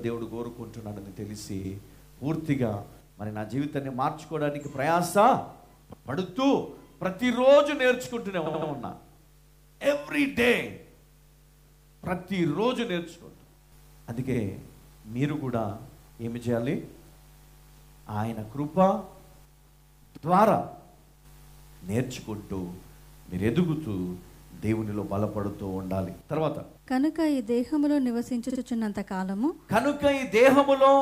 దేవుడు కోరుకుంటున్నాడని తెలిసి పూర్తిగా మరి నా జీవితాన్ని మార్చుకోవడానికి ప్రయాస పడుతూ ప్రతిరోజు నేర్చుకుంటూనే ఉన్నా ఎవ్రీ డే ప్రతిరోజు నేర్చుకుంటూ అందుకే మీరు కూడా ఏమి చేయాలి ఆయన కృప ద్వారా నేర్చుకుంటూ మీరు ఎదుగుతూ దేవునిలో బలపడుతూ ఉండాలి తర్వాత కనుక ఈ దేహములో నివసించుచున్నంత కాలము కనుక ఈ దేహములో